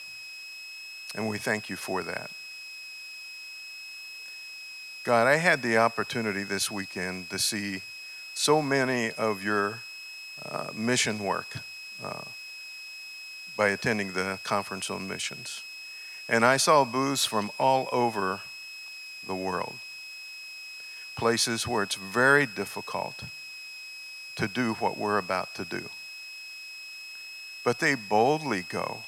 and we thank you for that. God, I had the opportunity this weekend to see so many of your uh, mission work uh, by attending the Conference on Missions. And I saw booths from all over the world places where it's very difficult to do what we're about to do. But they boldly go,